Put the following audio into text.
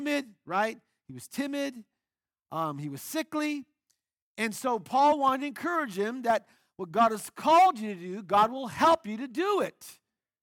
timid, right? He was timid. Um, he was sickly. And so Paul wanted to encourage him that what God has called you to do, God will help you to do it.